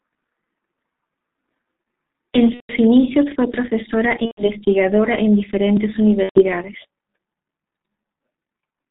En sus inicios fue profesora e investigadora en diferentes universidades.